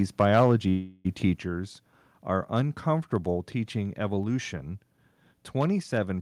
biology teachers are uncomfortable teaching evolution, 27%